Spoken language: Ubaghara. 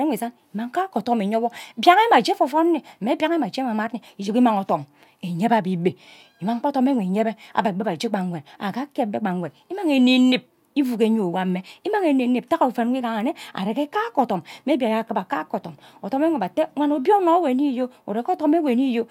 enwe isand imang ka ke odom inyen wo mbnian ayo mbe aje evovon iye mbian aye mbe aje ememad inye ije mbe inye odom inye ba abikpe imang kpa odom enwe inye be aba abe ava aje kpa nwed aga keb ba kpa nkwed imang eneneb ifu ke enyo ke otu nwo ame imang eneneb ke oven nwo igaha nne ero kake odom maybe aje kiba kake odom odom enwe aba ate wan obie onno ewe nni ure ke odom nwo nni